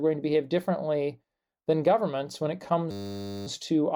going to behave differently than governments when it comes to